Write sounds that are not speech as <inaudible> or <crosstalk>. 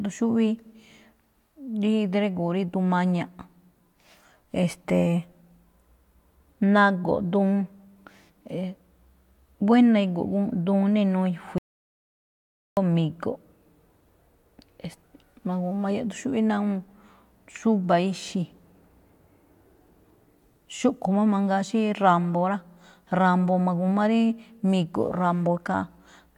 yaꞌduun xúꞌwí rí drégo̱o̱ rí duun maña̱ꞌ. E̱ste̱e̱, <hesitation> nago̱ꞌ duun, e̱e̱, buéna̱ ego̱ꞌ gu <hesitation> duun náa inuu inuu i̱fui̱í, mi̱go̱ꞌ. <hesitation> na̱gu̱ma yaꞌduun xúꞌwí ná awúun xúba̱ exi̱. Xúꞌkho̱ má mangaa xí ra̱mbo̱ rá, ra̱mbo̱ ma̱gu̱ma rí mi̱go̱ꞌ ra̱mbo̱ ikhaa,